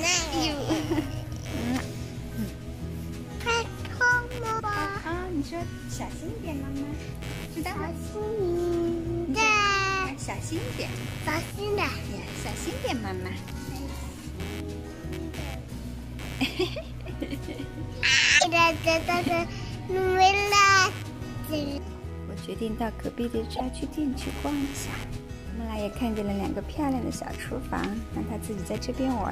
那有。小心一点，妈妈。知道。吗？小心的。小心一点。小心的。小心点，妈妈。这我决定到隔壁的这家具店去逛一下。我们俩也看见了两个漂亮的小厨房，让他自己在这边玩